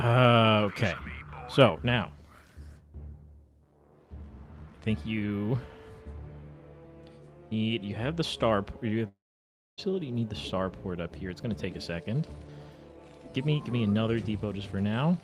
Uh, okay. So, now. I think you need... You have the star... You have facility. You need the starport up here. It's going to take a second. Give me, give me another depot just for now.